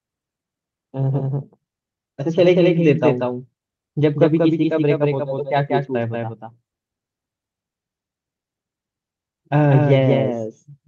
अ, अच्छा चल एक हिंट देता हूँ जब कभी किसी का ब्रेकअप होता है तो क्या टूटता है बता यस